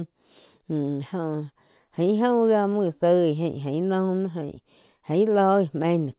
Múh jó jaín óh wi múo gá soí áin ain no ná jain aíg ló íh mei